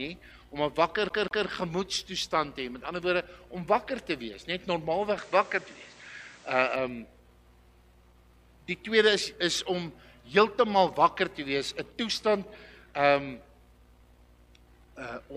nê, nee, om 'n wakker gemoedstoestand te hê. Met ander woorde, om wakker te wees, net normaalweg wakker te wees. Uh um die tweede is is om heeltemal wakker te wees, 'n toestand um uh